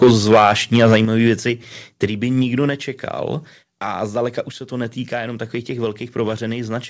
zvláštní a zajímavé věci, které by nikdo nečekal a zdaleka už se to netýká jenom takových těch velkých provařených značek,